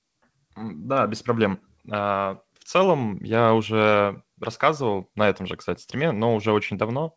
Да, без проблем. А, в целом я уже рассказывал на этом же, кстати, стриме, но уже очень давно,